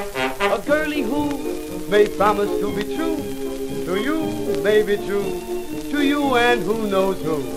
A girlie who may promise to be true, to you may be true, to you and who knows who.